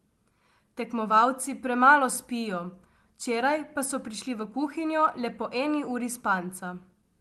Tekmovalci premalo spijo, včeraj pa so prišli v kuhinjo le po eni uri spanca.